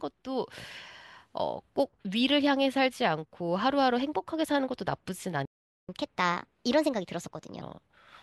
것도, 어, 꼭 위를 향해 살지 않고 하루하루 행복하게 사는 것도 나쁘진 않겠다. 이런 생각이 들었었거든요.